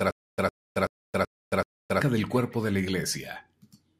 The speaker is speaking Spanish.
del cuerpo de la iglesia.